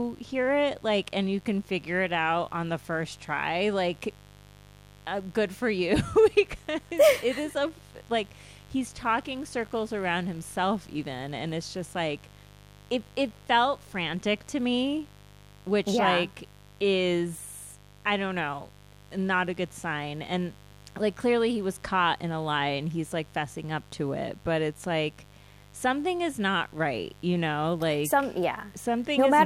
hear it like and you can figure it out on the first try like uh, good for you because it is a like he's talking circles around himself even and it's just like it it felt frantic to me which yeah. like is i don't know not a good sign and like clearly he was caught in a lie and he's like fessing up to it but it's like something is not right you know like some yeah something no matter